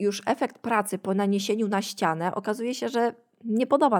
Już efekt pracy po naniesieniu na ścianę okazuje się, że nie podoba